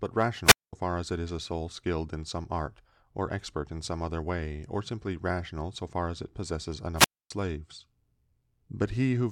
but rational far as it is a soul skilled in some art, or expert in some other way, or simply rational so far as it possesses a slaves. But he who